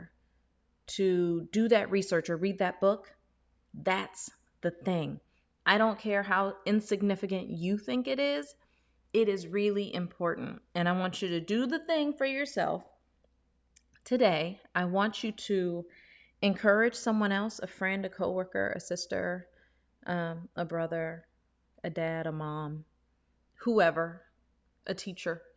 to do that research or read that book, that's the thing. I don't care how insignificant you think it is, it is really important. And I want you to do the thing for yourself today. I want you to encourage someone else a friend, a coworker, a sister, um, a brother, a dad, a mom, whoever, a teacher.